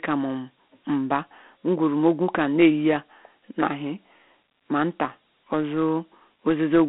kam nbor ngwe eruru ogu ne eyi-a na-ayi ma-ntah zizo